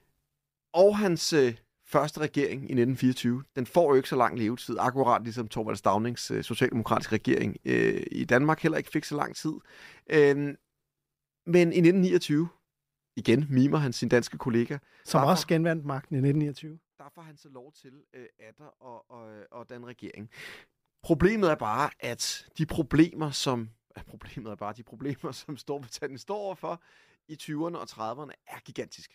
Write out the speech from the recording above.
Og hans øh, første regering i 1924, den får jo ikke så lang levetid, akkurat ligesom Torvald Stavnings øh, socialdemokratiske regering øh, i Danmark heller ikke fik så lang tid. Øh, men i 1929, igen mimer han sin danske kollega. Som derfor, også genvandt magten i 1929. Der får han så lov til øh, atter og, og, og den regering. Problemet er bare, at de problemer, som problemet er bare, de problemer, som Storbritannien står overfor i 20'erne og 30'erne, er gigantiske.